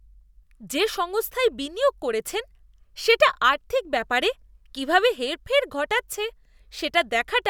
যে সংস্থায় বিনিয়োগ করেছেন, সেটি আর্থিক ব্যাপারে কীভাবে হেরফের ঘটাচ্ছে সেটা দেখাটা